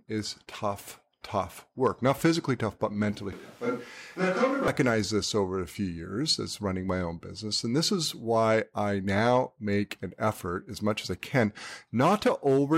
is tough, tough work. Not physically tough, but mentally tough. And, and I've come to recognize this over a few years as running my own business. And this is why I now make an effort as much as I can not to